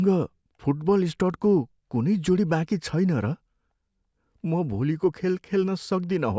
Football स्टडको कुनै जोडी बाँकी छैन र? म भोलिको खेल खेल्न सक्दिनँ